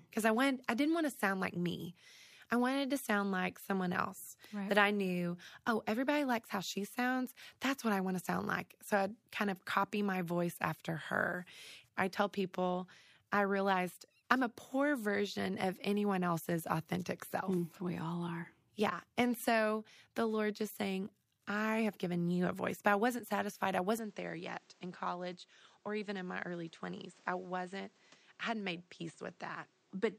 Because hmm. mm. I went, I didn't want to sound like me. I wanted to sound like someone else right. that I knew, oh, everybody likes how she sounds. That's what I want to sound like. So I'd kind of copy my voice after her. I tell people, I realized I'm a poor version of anyone else's authentic self. Mm, we all are. Yeah. And so the Lord just saying, I have given you a voice, but I wasn't satisfied. I wasn't there yet in college or even in my early 20s. I wasn't, I hadn't made peace with that. But